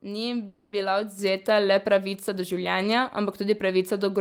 Ni jim bila odvzeta le pravica do življenja, ampak tudi pravica do groba.